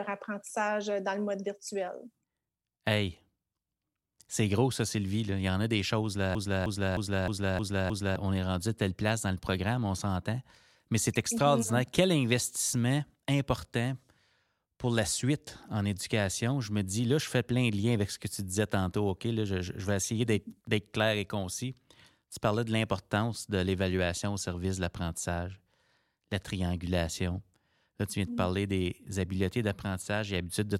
apprentissage dans le mode virtuel. Hey, c'est gros, ça, Sylvie. Il y en a des choses à on est rendu à telle place dans le programme, on s'entend. Mais c'est mhm. extraordinaire. Quel investissement important pour la suite en éducation. Je me dis, là, je fais plein de liens avec ce que tu disais tantôt. OK, là, je, vais essayer d'être clair et concis. Tu parlais de l'importance de l'évaluation au service de l'apprentissage, la triangulation. Là, tu viens de mhm. parler des habiletés d'apprentissage et habitudes de